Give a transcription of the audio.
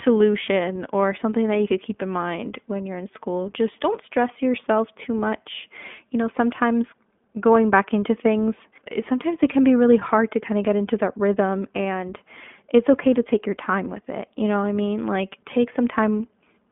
resolution or something that you could keep in mind when you're in school. Just don't stress yourself too much. You know, sometimes going back into things, sometimes it can be really hard to kind of get into that rhythm and it's okay to take your time with it. You know what I mean? Like take some time